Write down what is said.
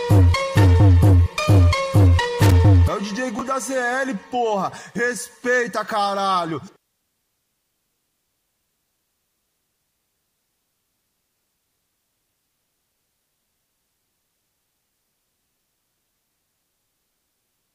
É o DJ Guda CL, porra! Respeita, caralho!